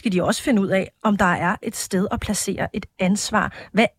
skal de også finde ud af, om der er et sted at placere et ansvar. Hvad